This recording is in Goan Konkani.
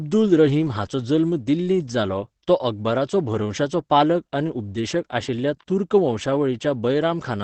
अब्दुल रहीम हाचो जल्म दिल्लींत जालो, तो अकबराचो भरवंशाचो पालक आनी उपदेशक आशिल्ल्या तुर्क वंशावळीच्या बैराम खानाचो